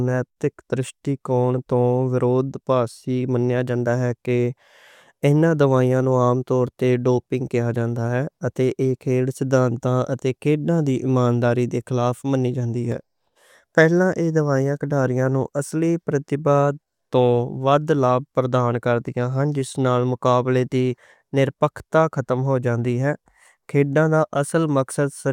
نیتک درشٹی کون توں وِرودھ پاسی منیا جاندا ہے کہ انہاں دوائیاں نوں عام طور تے ڈوپنگ کہا جاندا ہے اتے اے کھیڑ سدھانتاں اتے کھیڑاں دی ایمان داری دے خلاف منی جاندی ہے۔ اتے کھیڑ سدھانتاں